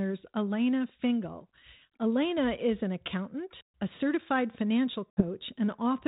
Alaina Fingal. Alaina is an accountant, a certified financial coach, an author,